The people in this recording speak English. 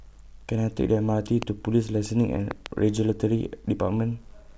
Can I Take The M R T to Police Licensing and Regulatory department